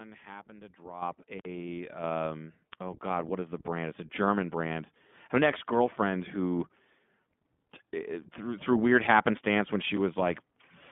happened to drop a, um, oh God, what is the brand? It's a German brand. I have an ex girlfriend who, eh, through through weird happenstance, when she was like